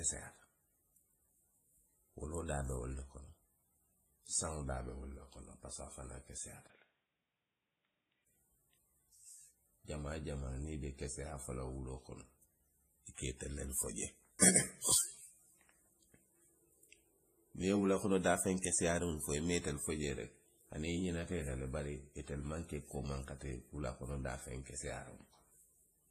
keseyaata, woloo daa be wolu le kono. saŋo be wolu le kono. parisiko a fanaŋ keseyaata le. jamaa jamaa niŋ i be keseyaa fo la wuloo kono. i ka itelu le fo jee. niŋ i be wuloo kono daafeŋ keseyaariŋolu fo la i maŋ itelu fo jee de, woto i ňinita i la le. bari itelu maŋ ke koomaŋ ka ti wula kono daafeŋ keseriŋolu to.